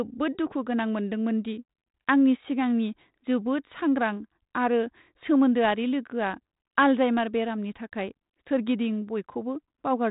जोबोद दुखुगोनां मोनदोंमोन दि आंनि सिगांनि जोबोद सांग्रां आरो सोमोन्दोआरि लोगोआ आल्जाइमार बेरामनि थाखाय सोरगिदिं बयखौबो